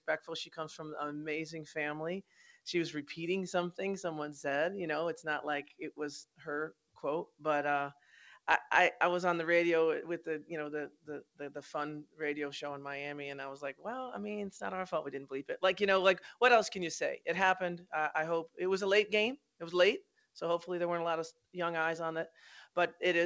respectful. She comes from an amazing family. She was repeating something someone said. You know, it's not like it was her quote, but uh, I, I, I was on the radio with the, you know, the, the, the, the fun radio show in Miami, and I was like, well, I mean, it's not our fault we didn't bleep it. Like, you know, like, what else can you say? It happened. Uh, I hope it was a late game. It was late. So hopefully there weren't a lot of young eyes on it. But it is